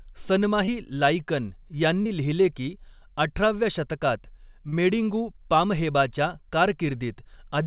सनमाही लाइकन यांनी लिहिले की अठराव्या शतकात मेडिंगू पामहेबाच्या कारकिर्दीत